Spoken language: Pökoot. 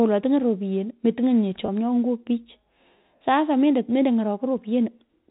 ambowolo tiny’enyi ropyen. metinye’enyinye chomyogh nyo pichi. Sasa mendo ny’orokoi ropyenu.